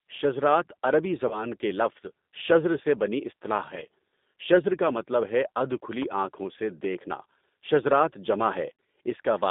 شزرات عربی زبان کے لفظ "شزر" سے بنی اِصطلاح ہے۔ شزر کا مطلب ہے ادھ کھلی آنکھوں سے دیکھنا۔ شزرات جمع ہے، اِس کا